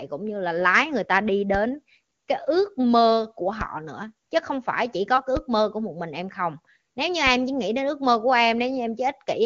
cũng như là lái người ta đi đến cái ước mơ của họ nữa chứ không phải chỉ có cái ước mơ của một mình em không nếu như em chỉ nghĩ đến ước mơ của em nếu như em chỉ ích kỷ